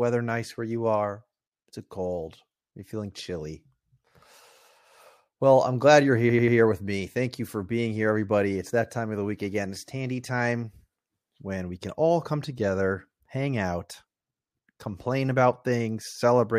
weather nice where you are? Is it cold? Are you feeling chilly? Well, I'm glad you're here with me. Thank you for being here, everybody. It's that time of the week again. It's Tandy time when we can all come together, hang out, complain about things, celebrate